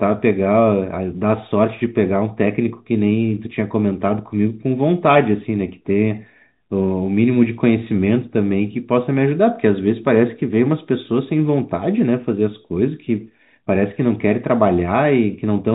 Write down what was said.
pegar, a- dar sorte de pegar um técnico que nem tu tinha comentado comigo, com vontade, assim, né? Que tenha o o mínimo de conhecimento também que possa me ajudar, porque às vezes parece que vem umas pessoas sem vontade, né? Fazer as coisas que Parece que não querem trabalhar e que não estão